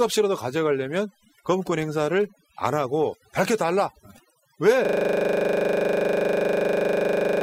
기본값이라도 가져가려면 거부권 행사를 안 하고 밝혀달라. 음. 왜